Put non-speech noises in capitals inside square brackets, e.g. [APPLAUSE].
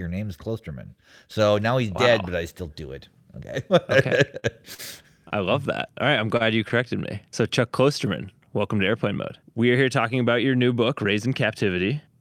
Your name is Klosterman." So now he's wow. dead, but I still do it. Okay. okay. [LAUGHS] I love that. All right, I'm glad you corrected me. So Chuck Klosterman, welcome to Airplane Mode. We are here talking about your new book, Raised in Captivity,